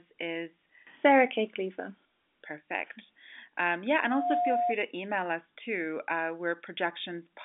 is Sarah K. Cleaver. Perfect. Um, yeah, and also feel free to email us too. Uh, we're projectionspod